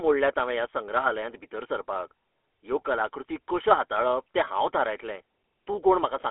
मोडल्यात हावें ह्या संग्रहालयांत भीतर सरपाक, ह्यो कलाकृती कश्यो हाताळप तें हांव थारायतलें, तूं कोण म्हाका